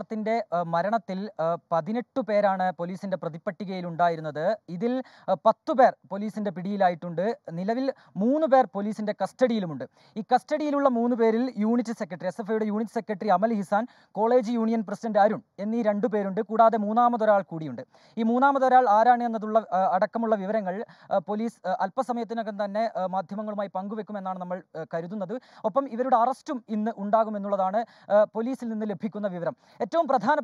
സിദ്ധാർത്ഥിന്റെ മരണത്തിൽ പതിനെട്ട് പേരാണ് പോലീസിന്റെ പ്രതിപ്പട്ടികയിൽ ഉണ്ടായിരുന്നത് ഇതിൽ പത്തു പേർ പോലീസിന്റെ പിടിയിലായിട്ടുണ്ട് നിലവിൽ മൂന്ന് പേർ പോലീസിന്റെ കസ്റ്റഡിയിലുമുണ്ട് ഈ കസ്റ്റഡിയിലുള്ള മൂന്ന് പേരിൽ unit secretary S unit secretary Amal Hisan college union president Arun എന്നീ രണ്ടു പേരുണ്ട് കൂടാതെ മൂന്നാമതൊരാൾ കൂടിയുണ്ട് ഈ മൂന്നാമതൊരാൾ ആരാണ് എന്നതുള്ള അടക്കമുള്ള വിവരങ്ങൾ പോലീസ് അല്പസമയത്തിനകം തന്നെ മാധ്യമങ്ങളുമായി പങ്കുവെക്കുമെന്നാണ് നമ്മൾ കരുതുന്നത് ഒപ്പം ഇവരുടെ അറസ്റ്റും ഇന്ന് ഉണ്ടാകുമെന്നുള്ളതാണ് പോലീസിൽ നിന്ന് ലഭിക്കുന്ന വിവരം ഏറ്റവും പ്രധാനപ്പെട്ട